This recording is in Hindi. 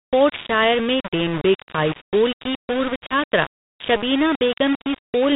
बेडफ़ोर्डशायर में डेनबिघ हाई स्कूल की पूर्व छात्रा शबीना बेगम की स्कूल